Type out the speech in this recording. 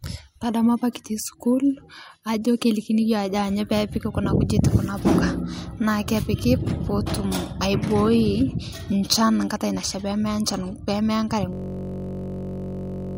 Kadamu apa kitii sukuul ajo kelikini yoo ajo anyo peepiki kuna kujit kuna pukaa naa kepiki pootum aibooi nchan nkatai nashaa pemeyaa nchan pemeya nkaree